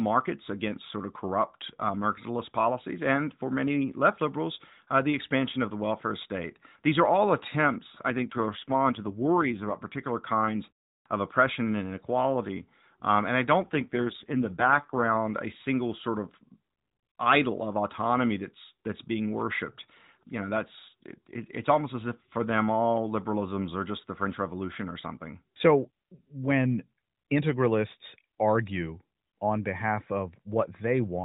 markets against sort of corrupt uh, mercantilist policies, and for many left liberals, uh, the expansion of the welfare state. These are all attempts, I think, to respond to the worries about particular kinds of oppression and inequality. Um, and I don't think there's in the background a single sort of idol of autonomy that's that's being worshipped. You know, that's it, it's almost as if for them all liberalisms are just the French Revolution or something. So when integralists argue on behalf of what they